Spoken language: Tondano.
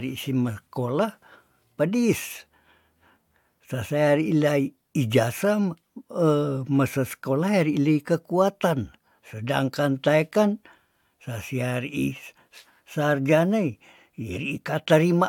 eri sime kola pedis sase ari ilai ijasam mese skolah heri li kekuatan sedangkan taekan sasiariih sarjana ee iri ka tarimaan